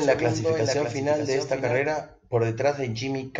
segundo en la clasificación final de esta carrera, por detrás de Jimmy